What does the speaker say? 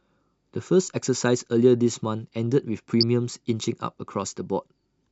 the first exercise earlier this month ended with premiums inching up across the board